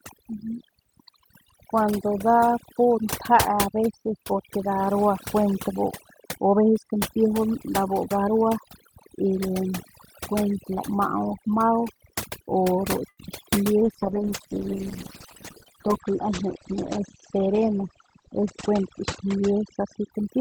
kuandu nda pu ntjee aveces porque nda arua cuent o aveces kampijun nda bu garua y kuent lamau gamau u ru ki xkamis aveces nduk lejep ki sereno es kuent ki xkamis asi kampijun